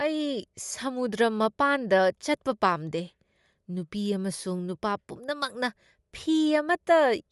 ꯑꯩ ꯁꯃꯨꯗ꯭ꯔ ꯃꯄꯥꯟꯗ ꯆꯠꯄ ꯄꯥꯝꯗꯦ꯫ ꯅꯨꯄꯤ ꯑꯃꯁꯨꯡ ꯅꯨꯄꯥ ꯄꯨꯝꯅꯃꯛꯅ ꯐꯤ ꯑꯃꯇ